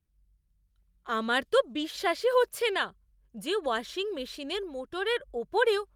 আমার তো বিশ্বাসই হচ্ছে না যে ওয়াশিং মেশিনের মোটরের উপরেও